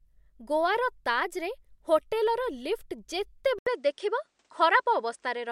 ଗୋଆର 'ତାଜ୍'ରେ ହୋଟେଲର ଲିଫ୍ଟ ଯେତେବେଳେ ଦେଖିବ ଖରାପ ଅବସ୍ଥାରେ